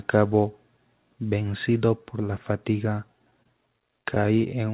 cabo, vencido por la fatiga , caí en